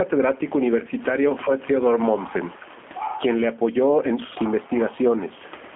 catedrático universitario fue Theodor Mommsen, quien le apoyó en sus investigaciones.